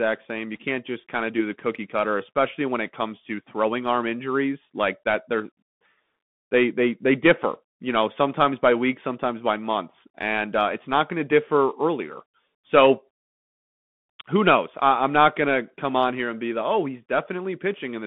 exact same. You can't just kind of do the cookie cutter, especially when it comes to throwing arm injuries like that. They're they they they differ. You know, sometimes by weeks, sometimes by months, and uh, it's not going to differ earlier. So who knows? I, am not going to come on here and be the, oh, he's definitely pitching in the